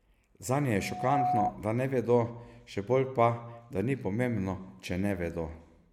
Zanje je šokantno, da ne vedo, še bolj pa, da ni pomembno, če ne vedo.